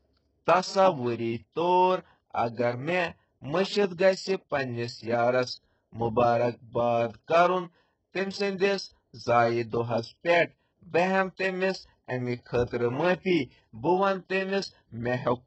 تصور کٔرِو، اگر بہٕ پننِس دوستس تٔمۍ سٕنٛدِس زایہِ دۄہَس پٮ۪ٹھ مبارک باد دِنۍ مٔشِد امہِ برٛونٛہہ زِ بہٕ چھُس أمِس معٲفی منٛگان تہٕ